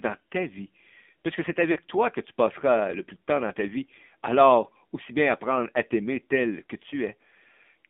dans ta vie puisque c'est avec toi que tu passeras le plus de temps dans ta vie, alors aussi bien apprendre à t'aimer tel que tu es.